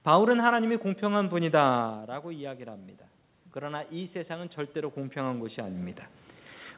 바울은 하나님이 공평한 분이다라고 이야기를 합니다. 그러나 이 세상은 절대로 공평한 곳이 아닙니다.